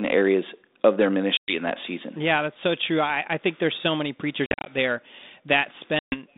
areas of their ministry in that season. Yeah, that's so true. I, I think there's so many preachers out there that spend